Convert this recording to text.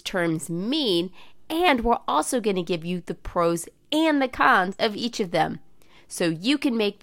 terms mean, and we're also going to give you the pros and the cons of each of them so you can make